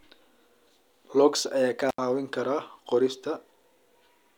Logs ayaa kaa caawin kara qorista